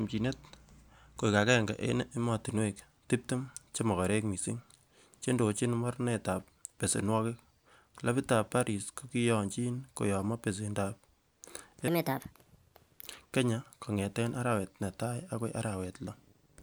chomchinet koik agenge en emotinwek tibtem che mogorek missing chendochin mornetab besenwogik, clabitab Paris kokiyonyin koyomo besendab emetab Kenya, kongeten arawet Netai agoi araweta Loo.